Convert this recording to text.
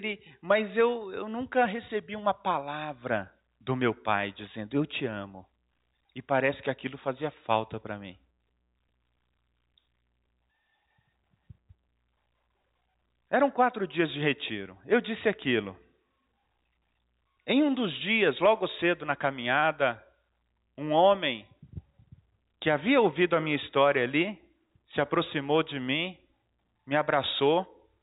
mas eu, eu nunca recebi uma palavra do meu pai dizendo eu te amo. E parece que aquilo fazia falta para mim. Eram quatro dias de retiro. Eu disse aquilo. Em um dos dias, logo cedo na caminhada, um homem que havia ouvido a minha história ali se aproximou de mim, me abraçou